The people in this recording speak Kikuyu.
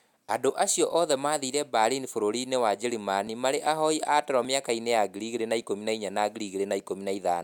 Andũ acio othe maathire Berlin bũrũri-inĩ wa Njĩrĩmani marĩ ahoi toro mĩaka-inĩ ya 2014 na 2015.